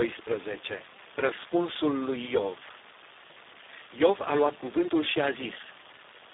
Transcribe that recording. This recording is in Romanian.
12. Răspunsul lui Iov. Iov a luat cuvântul și a zis: